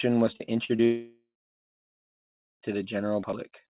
was to introduce to the general public.